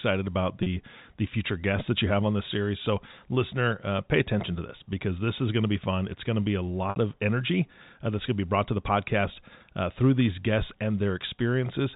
excited about the the future guests that you have on this series. So, listener, uh, pay attention to this because this is going to be fun. It's going to be a lot of energy uh, that's going to be brought to the podcast uh, through these guests and their experiences.